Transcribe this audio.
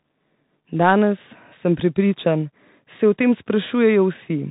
Danes, sem prepričan, se o tem sprašujejo vsi,